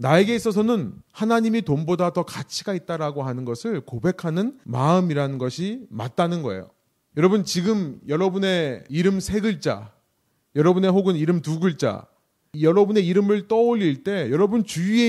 나에게 있어서는 하나님이 돈보다 더 가치가 있다라고 하는 것을 고백하는 마음이라는 것이 맞다는 거예요. 여러분 지금 여러분의 이름 세 글자, 여러분의 혹은 이름 두 글자, 여러분의 이름을 떠올릴 때 여러분 주위에